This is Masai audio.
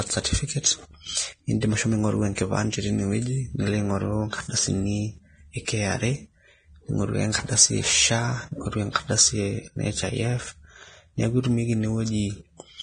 birth certificates. Nidim ashomo aing`oru enkipande teine wueji nilo aing`oru nkardasini e KRA, ning`oru enkardasi e SHA ning`oru enkardasi e NHIF niaku etumieki ine wueji